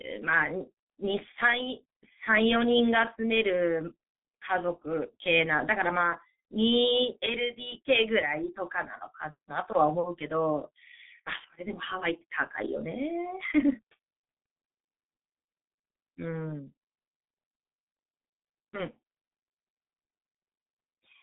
まあ、に、三、三、四人が住める家族系な、だからまあ、2LDK ぐらいとかなのかなとは思うけど、まあ、それでもハワイって高いよね。うん。うん。